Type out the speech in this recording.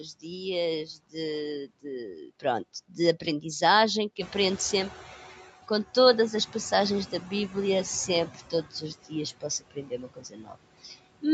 os dias, de, de- pronto, de aprendizagem, que aprendo sempre, com todas as passagens da Bíblia, sempre, todos os dias, posso aprender uma coisa nova.